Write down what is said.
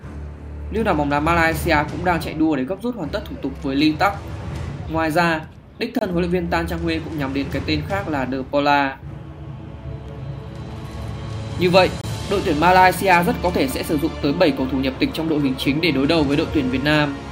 Liên đoàn bóng đá Malaysia cũng đang chạy đua để gấp rút hoàn tất thủ tục với Lee Tắc. Ngoài ra, đích thân huấn luyện viên Tan chang Huê cũng nhắm đến cái tên khác là De Pola, như vậy, đội tuyển Malaysia rất có thể sẽ sử dụng tới 7 cầu thủ nhập tịch trong đội hình chính để đối đầu với đội tuyển Việt Nam.